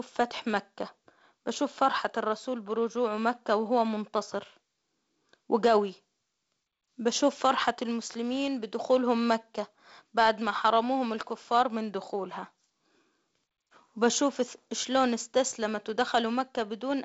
فتح مكة، بشوف فرحة الرسول برجوعه مكة وهو منتصر، وجوي، بشوف فرحة المسلمين بدخولهم مكة، بعد ما حرموهم الكفار من دخولها، وبشوف اش- شلون إستسلمت ودخلوا مكة بدون